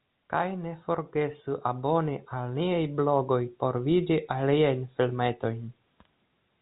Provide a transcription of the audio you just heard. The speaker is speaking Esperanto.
Kaj ne forgesu aboni al niaj blogoj por vidi aliajn filmetojn!